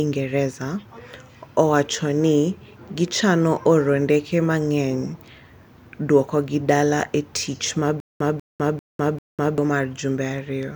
ingresa, owacho ni gichano oro ndeke mang'eny duoko gi dala e tich ma mar jumbe ariyo.